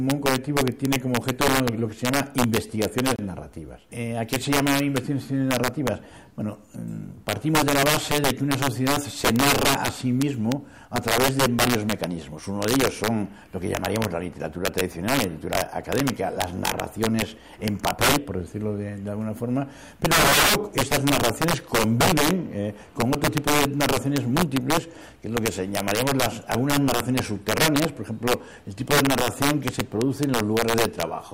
un colectivo que tiene como objeto lo, lo que se llama investigaciones narrativas. ¿A qué se llama investigaciones narrativas? Bueno, partimos de la base de que una sociedad se narra a sí mismo a través de varios mecanismos. Uno de ellos son lo que llamaríamos la literatura tradicional, la literatura académica, las narraciones en papel, por decirlo de, alguna forma, pero luego estas narraciones conviven eh, con otro tipo de narraciones múltiples, que es lo que se llamaríamos las, algunas narraciones subterráneas, por ejemplo, el tipo de narración que se produce en los lugares de trabajo.